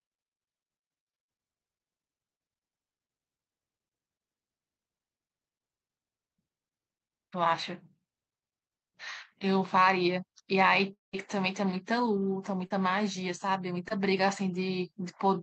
eu acho. Eu faria. E aí que também ter muita luta, muita magia, sabe? Muita briga assim de, de poder